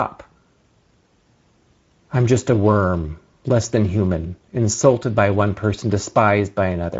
I'm just a worm, less than human, insulted by one person, despised by another.